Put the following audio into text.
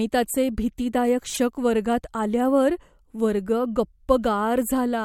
गणिताचे भीतीदायक शिक्षक वर्गात आल्यावर वर्ग गप्पगार झाला.